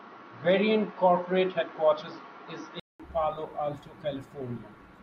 Varian corporate headquarters is in Palo Alto, California.